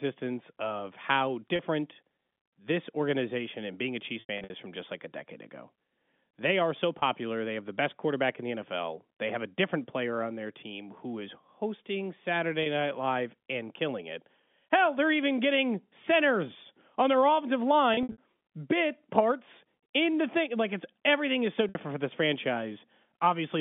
existence of how different this organization and being a Chiefs fan is from just like a decade ago. They are so popular. They have the best quarterback in the NFL. They have a different player on their team who is hosting Saturday Night Live and killing it. Hell, they're even getting centers on their offensive line, bit parts in the thing. Like it's everything is so different for this franchise obviously